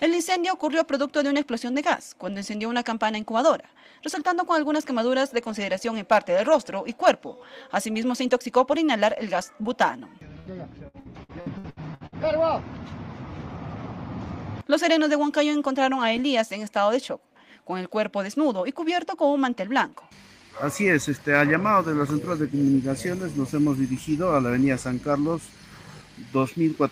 El incendio ocurrió producto de una explosión de gas, cuando encendió una campana incubadora, resultando con algunas quemaduras de consideración en parte del rostro y cuerpo. Asimismo, se intoxicó por inhalar el gas butano. Los serenos de Huancayo encontraron a Elías en estado de shock, con el cuerpo desnudo y cubierto con un mantel blanco. Así es, este, al llamado de los centros de comunicaciones nos hemos dirigido a la avenida San Carlos